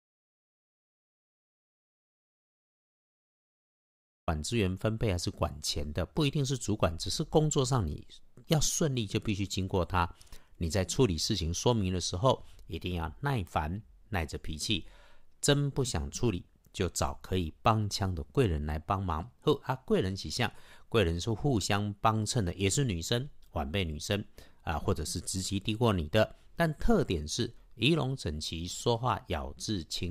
管资源分配还是管钱的，不一定是主管，只是工作上你要顺利就必须经过他。你在处理事情说明的时候，一定要耐烦，耐着脾气，真不想处理。就找可以帮腔的贵人来帮忙。后啊，贵人几项，贵人是互相帮衬的，也是女生，晚辈女生啊，或者是直级低过你的。但特点是仪容整齐，说话咬字清